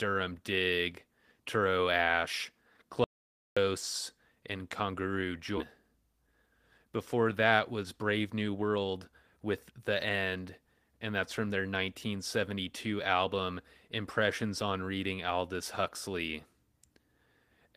Derum Dig, Tarot Ash, Cluster Ghosts, and Kanguru Join. Before that was Brave New World with The End, and that's from their 1972 album Impressions on Reading Aldous Huxley